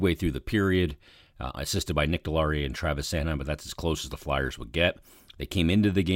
through the period, uh, assisted by Nick Deslauriers and Travis Sanheim, but that's as close as the Flyers would get. They came into the game